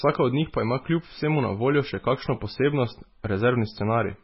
Vsaka od njih pa ima kljub vsemu na voljo še kakšno posebnost, rezervni scenarij.